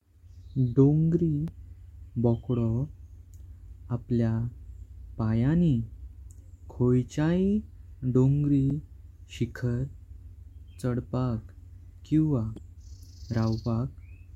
डोंगरी बकोडो आपल्या पायांनी काहीचाई डोंगरी शिखर चढपाक किवा रावपाक